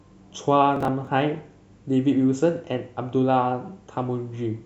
Chua Nam Hai David Wilson and Abdullah Tarmugi